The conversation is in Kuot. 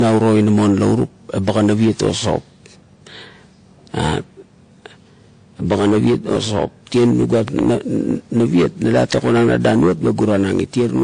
na uro inamon lairup, ebakan naviet o sop bagan naviet o sop, tie la nuguat naviet, nalat tegonang na danuot ga guranang it, tie nugua